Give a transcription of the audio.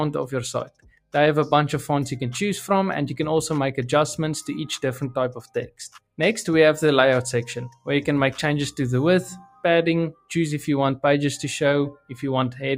of your site. They have a bunch of fonts you can choose from and you can also make adjustments to each different type of text. Next we have the layout section where you can make changes to the width, padding, choose if you want pages to show, if you want headers